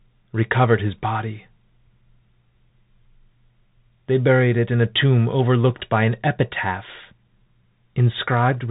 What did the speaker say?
recovered his body. They buried it in a tomb overlooked by an epitaph inscribed with